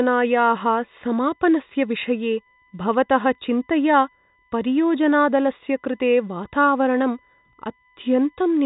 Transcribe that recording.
परियोजनायाः समापनस्य विषये भवतः चिन्तया परियोजनादलस्य कृते वातावरणम् अत्यन्तं